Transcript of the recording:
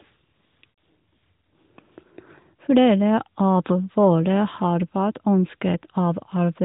- Flere av våre har vært ønsket av